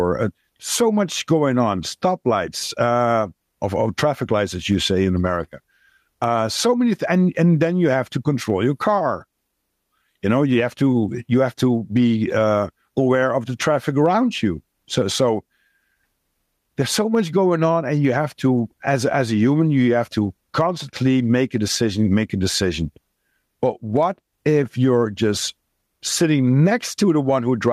Uh, so much going on. Stoplights uh, of, of traffic lights, as you say in America. Uh, so many, th- and and then you have to control your car. You know, you have to you have to be uh, aware of the traffic around you. So so there's so much going on, and you have to as as a human, you have to constantly make a decision, make a decision. But what if you're just sitting next to the one who